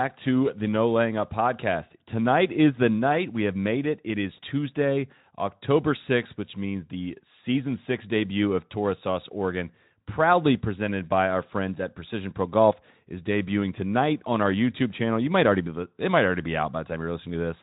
back to the No Laying Up podcast. Tonight is the night we have made it. It is Tuesday, October 6th, which means the season six debut of Tourist Sauce Oregon, proudly presented by our friends at Precision Pro Golf, is debuting tonight on our YouTube channel. You might already be it might already be out by the time you're listening to this.